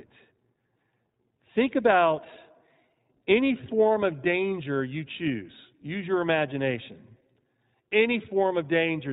it. Think about any form of danger you choose. Use your imagination. Any form of danger